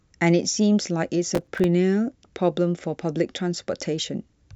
and it seems like it's a perennial problem for public transportation